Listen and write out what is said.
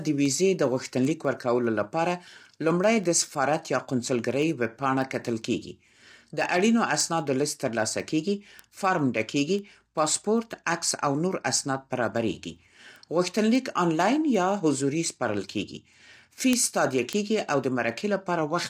د ویزې د غوښتنلیک ورکولو لپاره، لومړی د سفارت یا قونسلګرۍ ویب‌پاڼه کتل کېږي. د اړینو اسنادو لیست ترلاسه کېږي. فارم ډکېږي، پاسپورټ، عکس، او نور اسناد برابرېږي. غوښتنلیک آنلاین یا حضوري سپارل کېږي. فیس تادیه کېږي او د مرکې لپاره وخت